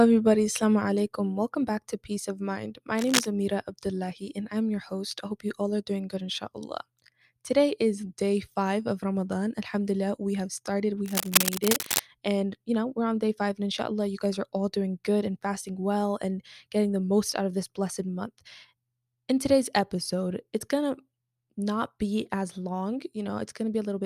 everybody. Assalamu alaikum. Welcome back to Peace of Mind. My name is Amira Abdullahi and I'm your host. I hope you all are doing good, inshallah. Today is day five of Ramadan. Alhamdulillah, we have started, we have made it. And, you know, we're on day five, and inshallah, you guys are all doing good and fasting well and getting the most out of this blessed month. In today's episode, it's going to not be as long, you know, it's going to be a little